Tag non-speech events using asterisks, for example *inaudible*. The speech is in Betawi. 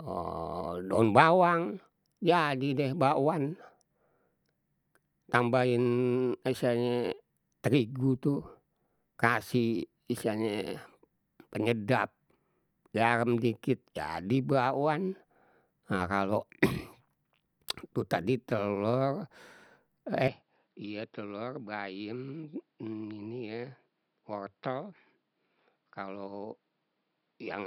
Oh daun bawang jadi deh bakwan, tambahin istilahnye terigu tu, kasih istilahnye penyedap, garam sedikit, jadi bakwan. Nah, kalo *noise* itu tadi telur, eh iya telur, bayem, ini ya wortel kalau yang